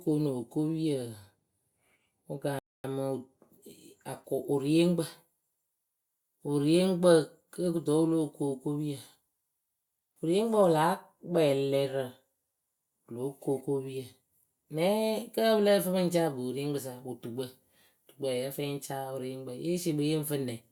koonu okopiyǝ wɨ kaamɨ akʊ wɨrieŋkpǝ. Wɨrieŋkpǝ kǝ́ kuto wǝ́ wɨ lóo ku okopiyǝ?. Wɨrieŋkpǝ wɨ láa kpɛɛ lɛrǝ. Wɨ lóo ku okopiyǝ. Nɛɛɛ kǝ́ pɨ lǝ fɨ pɨ ŋ caa ŋkpɨ wɨrieŋkpɨsa, wɨtukpǝ, tukpǝǝ yǝ́ǝ fɨ yɨ ŋ caa wɨrieŋkpǝ. Yée sie kpɨ yɨ ŋ fɨ nɛ?